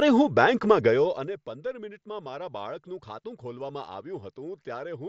હું બેંકમાં ગયો અને પંદર મિનિટમાં મારા બાળકનું ખાતું ખોલવામાં આવ્યું હતું ત્યારે